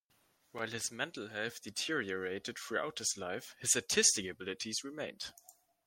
While his mental health deteriorated throughout his life, his artistic abilities remained.